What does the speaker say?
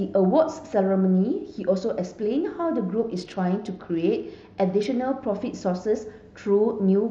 the awards ceremony he also explained how the group is trying to create additional profit sources through new